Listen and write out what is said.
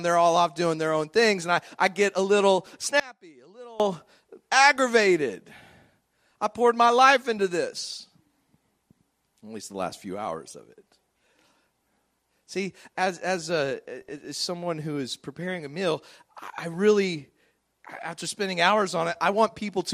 They're all off doing their own things, and I, I get a little snappy, a little aggravated. I poured my life into this, at least the last few hours of it. See, as, as, a, as someone who is preparing a meal, I really after spending hours on it, I want people